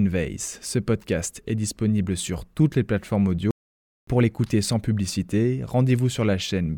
Weiss. Ce podcast est disponible sur toutes les plateformes audio pour l'écouter sans publicité, rendez-vous sur la chaîne